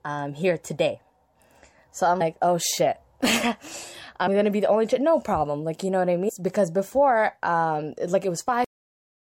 um, here today." So I'm like, oh shit. I'm gonna be the only no problem. Like you know what I mean? Because before, um, like it was five just